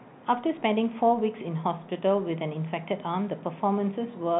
after spending four weeks in hospital with an infected arm the performances were